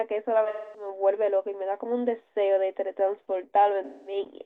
que eso la vuelve loco y me da como un deseo de teletransportarme también